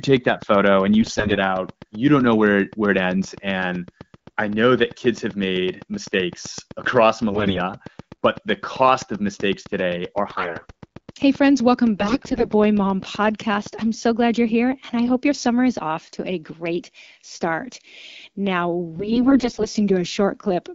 take that photo and you send it out, you don't know where it, where it ends. And I know that kids have made mistakes across millennia, but the cost of mistakes today are higher Hey, friends, welcome back to the Boy Mom Podcast. I'm so glad you're here, and I hope your summer is off to a great start. Now, we were just listening to a short clip